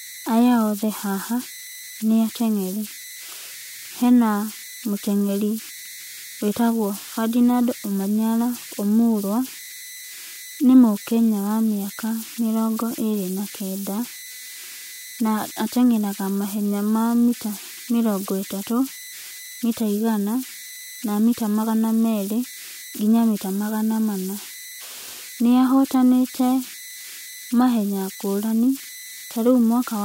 Aya othe haha nĩ ateng'eri hena mũteng'eri wĩtagwo benard omanyala omulwa. Nĩ mũkenya wa mĩaka mĩrongo ĩrĩ na kenda na ateng'eraga mahenya ma mĩrongo ĩtatũ na mĩta igana, mita magana merĩ nginya mita magana mana. Nĩahotanĩte mahenya ngũrani tarĩu mwaka